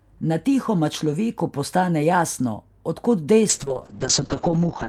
Natihoma človeku postane jasno, od kod dejstvo, da so tako